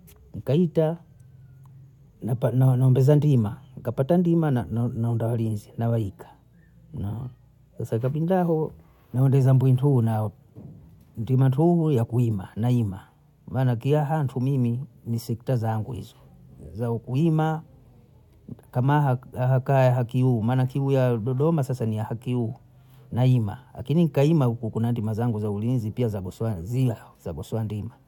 mkaita napa naongeza ndima, nkapata ndima na ndarizi, nawaika, sasa utapingaho. naongeza mbwintuhu nao, ntume tuhu ya kuima naima, maana kia hantu mimi ni sekta zangu hizo, za ukuima, kama haka hakaya haiku, maana kiu yao Dodoma sasa ni haiku, naima yakini nkaima huku kuna ndima zangu za ulinzi pia zagoswa nzia, zagoswa ndima.